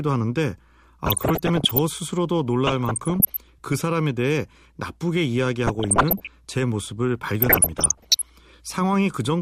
하는데 아, 그럴 때면 저 스스로도 놀랄 만큼 그 사람에 대해 나쁘게 이야기하고 있는 제 모습을 발견합니다. 상황이 그